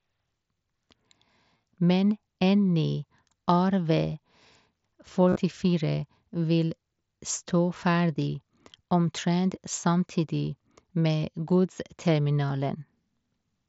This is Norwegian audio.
Men en ny RV 44 vil stå ferdig omtrent samtidig med godsterminalen.